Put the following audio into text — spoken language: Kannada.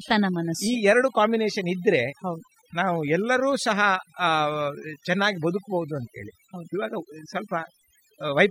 ಮನಸ್ಸು ಈ ಎರಡು ಕಾಂಬಿನೇಷನ್ ಇದ್ರೆ ನಾವು ಎಲ್ಲರೂ ಸಹ ಚೆನ್ನಾಗಿ ಬದುಕಬಹುದು ಅಂತೇಳಿ ಇವಾಗ ಸ್ವಲ್ಪ